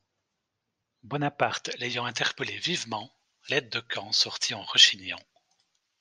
Bonaparte l’ayant interpellé vivement, l’aide-de-camp sortit en rechignant.